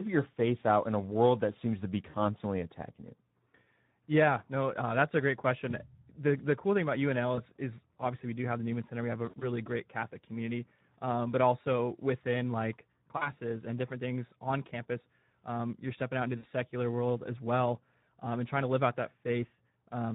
your faith out in a world that seems to be constantly attacking it? Yeah, no, uh, that's a great question the the cool thing about UNL is is obviously we do have the Newman Center. We have a really great Catholic community, um, but also within like classes and different things on campus, um, you're stepping out into the secular world as well, um, and trying to live out that faith um,